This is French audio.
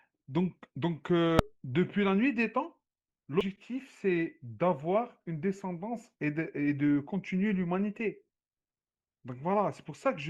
Donc, donc euh, depuis la nuit des temps, l'objectif, c'est d'avoir une descendance et de, et de continuer l'humanité. Donc voilà, c'est pour ça que je